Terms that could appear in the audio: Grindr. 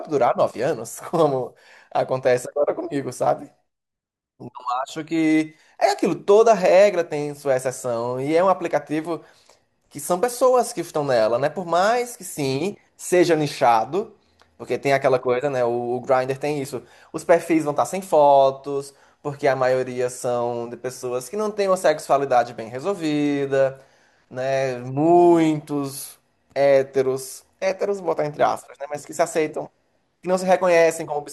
durar nove anos, como acontece agora comigo, sabe? Então acho que é aquilo, toda regra tem sua exceção, e é um aplicativo que são pessoas que estão nela, né? Por mais que sim, seja nichado, porque tem aquela coisa, né? O, o Grindr tem isso. Os perfis vão estar sem fotos, porque a maioria são de pessoas que não têm uma sexualidade bem resolvida, né? Muitos héteros, héteros, vou botar entre aspas, né? Mas que se aceitam, que não se reconhecem como